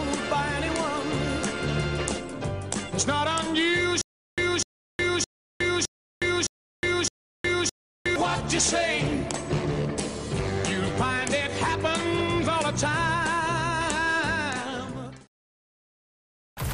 by anyone, it's not unusual. what you say, you find it.